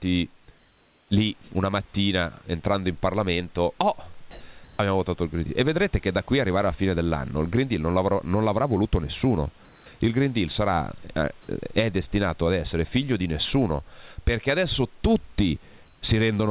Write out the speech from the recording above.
lì una mattina entrando in Parlamento. Oh, abbiamo votato il Green Deal. E vedrete che da qui arrivare alla fine dell'anno il Green Deal non l'avrà, non l'avrà voluto nessuno. Il Green Deal sarà, eh, è destinato ad essere figlio di nessuno, perché adesso tutti si rendono